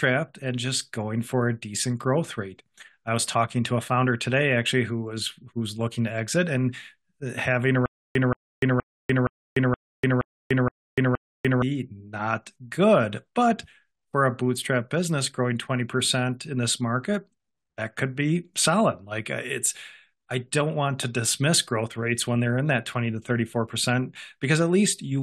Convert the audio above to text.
bootstrapped and just going for a decent growth rate. I was talking to a founder today actually who was who's looking to exit and uh, having around be not good. But for a bootstrap business growing 20% in this market, that could be solid. Like uh, it's, I don't want to dismiss growth rates when they're in that 20 to 34% because at least you